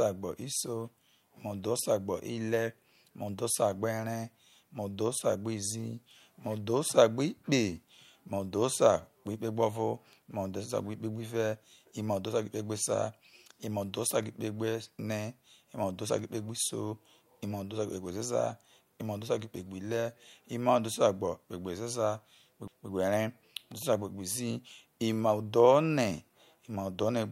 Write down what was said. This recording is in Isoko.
imaudhosa gbizii, imaudhosagbikpegbive̱, imaudhosagbikpe gbesa, imaudhosagbeikpegbene, imaudhosagbikpegbisoi. imaudhosagbeikpe gbezeza, imaudhosagbeikpe gbibre̱. imaudhosagbeikpe gbezeza, kpegberee, udhosagbe ikpegbizii, imaudho̱ne, imaudho̱ne